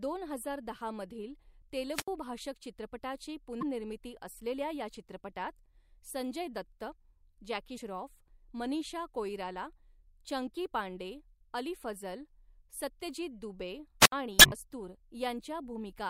दोन हजार दहा मधील तेलगू भाषक चित्रपटाची पुनर्निर्मिती असलेल्या या चित्रपटात, संजय दत्त, जॅकी श्राॅफ, मनीषा कोईराला, चंकी पांडे, अली फजल, सत्यजीत दुबे आणि दस्तूर यांच्या भूमिका